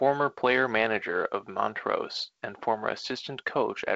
former player-manager of Montrose and former assistant coach at